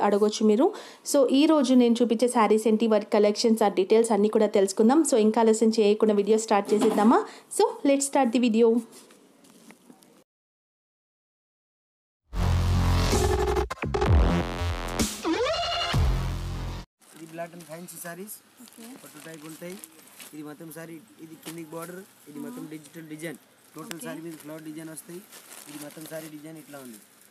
అడగొచ్చు మీరు సో ఈ రోజు నేను చూపించే శారీస్ ఏంటి వారి కలెక్షన్స్ ఆ డీటెయిల్స్ అన్నీ కూడా తెలుసుకుందాం సో ఇంకా ఆలస్యం చేయకుండా వీడియో స్టార్ట్ చేసేద్దామా so let start the video fancy sarees పట్టు టైప్ ఉంటాయి ఇది మొత్తం సారీ ఇది కింది బార్డర్ ఇది మొత్తం డిజిటల్ డిజైన్ టోటల్ సారీ మీద ఫ్లవర్ డిజైన్ వస్తాయి ఇది మొత్తం సారీ డిజైన్ ఇట్లా ఉంది